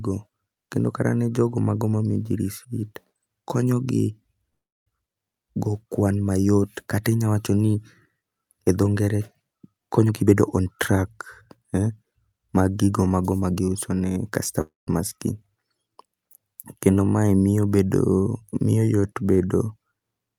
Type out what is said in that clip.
go. Kendo kata ne jogo mago ma miji risit konyogi go kwan mayot, katinya wacho ni e dho ngere konyogi bedo on track. Mag gigo mago ma giuso ne customers gi, kendo mae miyo bedo miyo yot bedo